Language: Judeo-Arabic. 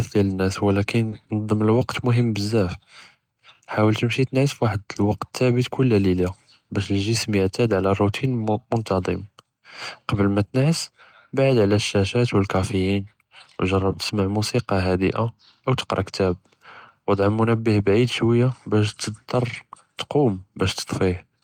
דיאל אלנס ولاכן תּנזים אלוואקט מחם בזיאף, חאוול תמשי תנעס פוחד אלוואקט תאבת כל לילה באש אלג׳יסם יתעד עלא אלרותין אלמנטזם, קבל מא תנעס בּעד עלא אלשאשאת ואלקאפאין, וג׳רב תסמע מוסיקה חדיאה או תקרא כתאב, ותעד מנבה בעיד שׁוּיָה באש תצטר תקום באש תטפי,